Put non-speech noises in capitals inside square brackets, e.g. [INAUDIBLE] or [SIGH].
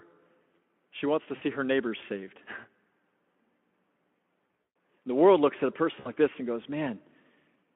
She wants to see her neighbors saved. [LAUGHS] the world looks at a person like this and goes, man,